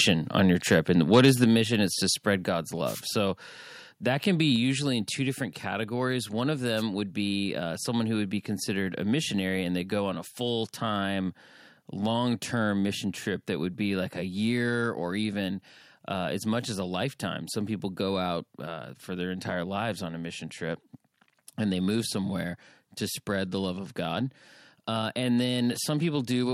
mission on your trip. And what is the mission? It's to spread God's love. So, that can be usually in two different categories. One of them would be uh, someone who would be considered a missionary and they go on a full time long term mission trip that would be like a year or even uh, as much as a lifetime. Some people go out uh, for their entire lives on a mission trip and they move somewhere to spread the love of God. Uh, and then some people do what